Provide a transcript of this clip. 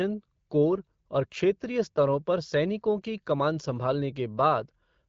core और क्षेत्रीय स्तरों पर सैनिकों की कमान संभालने के बाद,